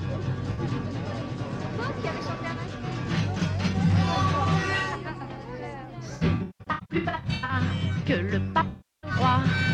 plus papa que le pape roi,